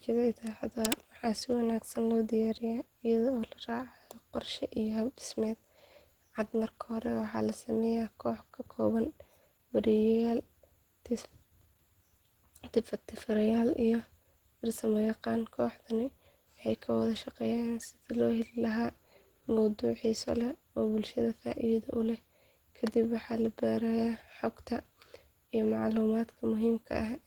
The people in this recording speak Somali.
idaacadaha waxaa si wanaagsan loo diyaariyaa iyada oo la raacayo qorshe iyo hab dhismeed cad marka hore waxaa la sameeyaa koox ka kooban wariyeyaal tifaftirayaal iyo farsamayaqaano kooxdani waxay ka wada shaqeysaa sidii loo heli lahaa mowduucyo xiiso leh oo bulshada faa’iido u leh kadib waxaa la baarayaa xogta iyo macluumaadka muhiimka ah